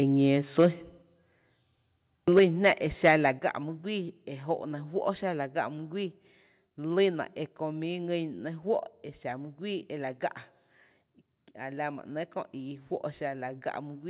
ñǿǿ sún, lýn jná e la gá’ mý guíí xa e ñǿǿ sún, lýna e köi míí ngýn ‘néé’ juó’ xa mý guíí e la gá’, ki a la ma ‘nɇɇ’ köö íí juó’ xa la gá’ mý